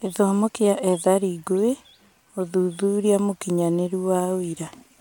Gĩthomo kia ethari ngũĩ: ũthuthuria mũkinyanĩru wa ũira